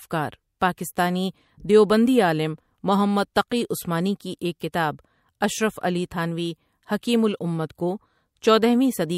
افکار پاکستانی دیوبندی عالم محمد تقی عثمانی کی ایک کتاب اشرف علی تھانوی حکیم الامت کو چودھویں صدی